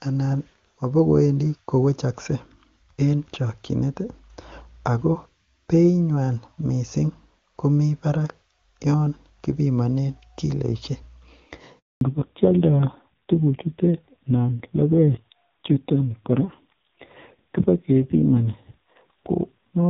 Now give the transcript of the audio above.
anan mobokowendi kowechokse mising en chokyinet ako beinywani mising komi barak yoon kipimonen kiloishek ngobo kioldo tuguchutet anan logoek hutet nan logokechuton kora kobo kebimoni konotok